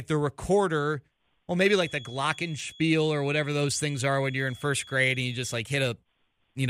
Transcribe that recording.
the recorder, well, maybe like the Glockenspiel or whatever those things are when you're in first grade and you just like hit a, you